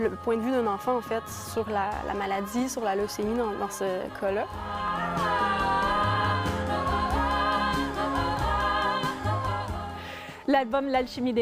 le point de vue d'un enfant, en fait, sur la, maladie, sur la leucémie dans ce cas-là. L'album L'alchimie des